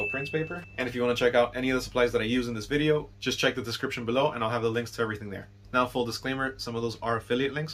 Prints paper. And if you want to check out any of the supplies that I use in this video, just check the description below and I'll have the links to everything there. Now, full disclaimer, some of those are affiliate links.